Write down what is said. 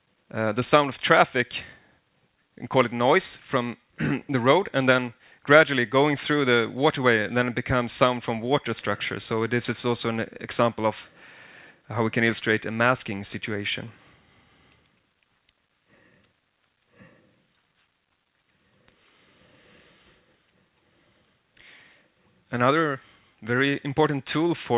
uh, the sound of traffic and call it noise from the road, and then gradually going through the waterway, and then it becomes sound from water structure. So this is also an example of how we can illustrate a masking situation. Another very important tool for